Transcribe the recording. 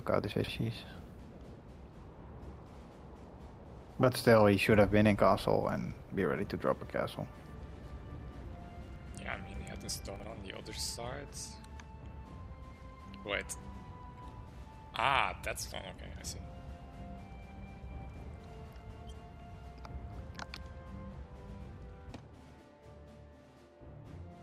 took out his fishies. But still, he should have been in castle and be ready to drop a castle. Yeah, I mean, he had a stone on the other side. Wait. Ah, that's stone. Okay, I see.